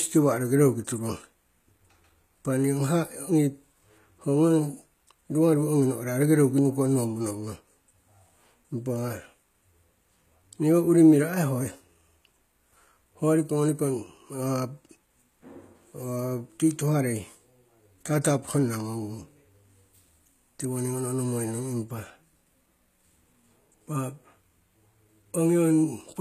tiwa'a rokiroruki turong. Impa ni ong haha'a, ongi ho ngong rumaru ongi no'ora rokiroruki nukong nowo mono gnong, impa ni owo uri miro ai ho, ho riku (riku ngoni kong tuituharei tatapu honna ngo gung tiwo ning ono ono moinong impa, ongi nui